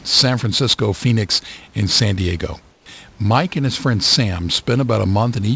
San Francisco, Phoenix, and San Diego. Mike and his friend Sam spent about a month in